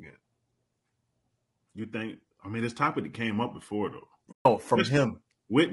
again. You think? I mean, this topic came up before though. No, from him with